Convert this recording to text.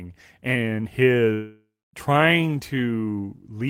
and his trying to